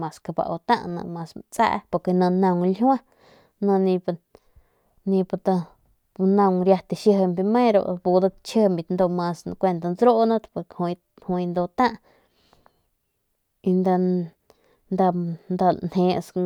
mas kabau ta ni mas matse nenip te naun riat ixiejimp me xikijimbit mas ndruun jui ata y nda mas lanjes